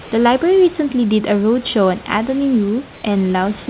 the library recently did a roadshow on Adeline Ooi and Lau Siew